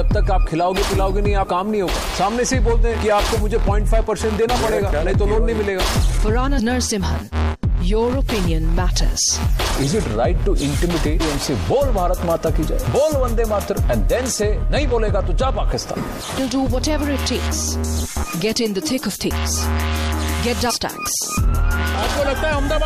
तक आप खिलाओगे पिलाओगे नहीं काम नहीं होगा सामने से ही बोलते हैं कि आपको मुझे 0.5 परसेंट देना पड़ेगा नहीं तो लोन नहीं मिलेगा फरानंद Narasimhan Your opinion matters. Is it right to intimidate, and say, "Bol Bharat Mata ki jai, Bol Vande Matar," and then say, "Nahi bolega to ja Pakistan." he'll do whatever it takes. Get in the thick of things. get down tacks. आपको